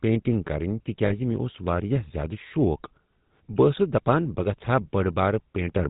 painting کرٕنۍ تِکیٛازِ مےٚ اوس واریاہ زیادٕ شوق بہٕ أسٕس دپان بہٕ گژھِ ہا بٔڑ بار پینٹر